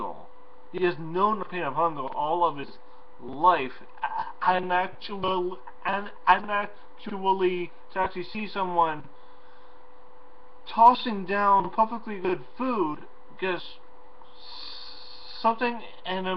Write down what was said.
he has known the pain of hunger all of his life, and actually and and actually to actually see someone tossing down perfectly good food because something in